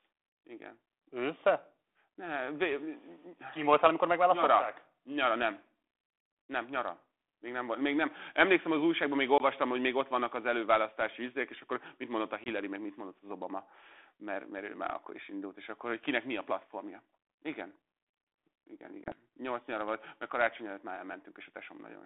igen. Ősze? Ne, vé... Kim voltál, amikor megválasztották? Nyara, nyara nem. Nem, nyara. Még nem, még nem. Emlékszem, az újságban még olvastam, hogy még ott vannak az előválasztási izék, és akkor mit mondott a Hillary, meg mit mondott az Obama, mert, mert ő már akkor is indult, és akkor, hogy kinek mi a platformja. Igen. Igen, igen. Nyolc nyara volt, meg karácsony előtt már elmentünk, és a tesóm nagyon